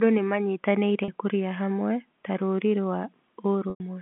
nĩ manyitanĩire kũrĩa hamwe ta rũri rwa ũrũmwe.